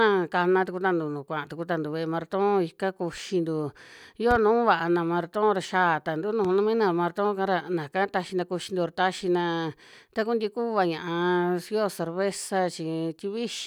kana tukuna ntu kuaa tuku tantu ve'e marton ika kuxintu, yio nuu vaana marton ra xiaa tantu nuju na mii na marton'ka ra naka taxina kuxintu ra, taxina taku ntii kuvaa ñia'a chi yoo cerveza, chi tie víxi